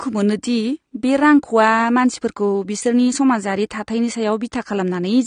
मोनो दि बे रांख'आ मानसिफोरखौ बिसोरनि समाजारि थाथायनि सायाव बिथा खालामनानै